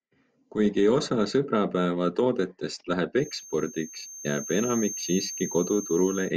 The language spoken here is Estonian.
Kuigi osa sõbrapäevatoodetest läheb ekspordiks, jääb enamik siiski koduturule